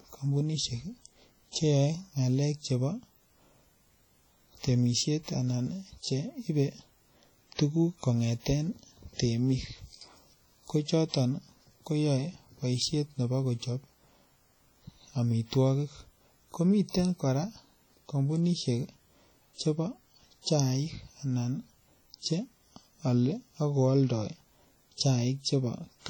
kampunisiek cheyae ng'alek chebo temisiet anan cheibe tuguk kong'eten temik ko choton ih koyae boisiet nebo Kochab amituakik komiten kora kampunisiek chebo chaik, anan cheale akoaldo chaik chebo